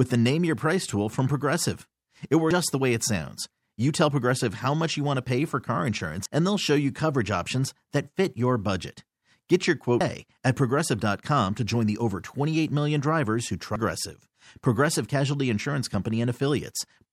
with the Name Your Price tool from Progressive. It works just the way it sounds. You tell Progressive how much you want to pay for car insurance, and they'll show you coverage options that fit your budget. Get your quote today at progressive.com to join the over 28 million drivers who trust Progressive. Progressive Casualty Insurance Company and Affiliates.